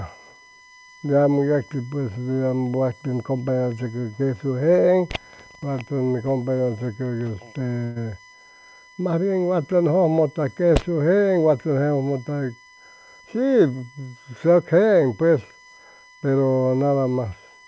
yamʉ yacti wa tʉn acompanachʉcʉ quesu jeeŋ wa tun acompañachgʉcʉ este mas bien wa tʉn jʉjmʉta quesu jeeŋ a tʉn jʉjmʉta shi sʉc jeeŋ pues pero nada mas